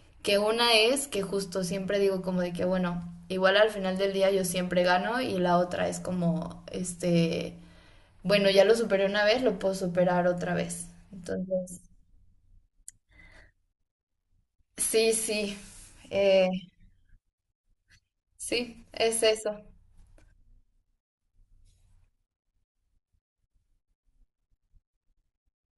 Que una es que justo siempre digo como de que, bueno, igual al final del día yo siempre gano y la otra es como, este, bueno, ya lo superé una vez, lo puedo superar otra vez. Entonces, sí, sí, eh, sí, es eso.